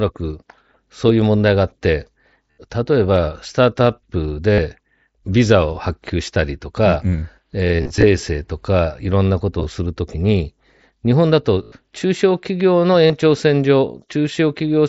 らく、そういう問題があって、例えば、スタートアップで、ビザを発給したりとか、うんうん、えー、税制とか、いろんなことをするときに、日本だと中小企業の延長線上、中小企業